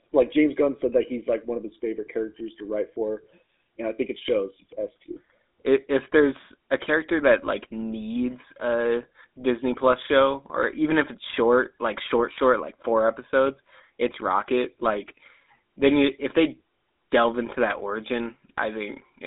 Like James Gunn said that he's like one of his favorite characters to write for, and I think it shows. It's S tier. If there's a character that like needs a Disney Plus show, or even if it's short, like short, short, like four episodes, it's Rocket. Like they need if they delve into that origin, I think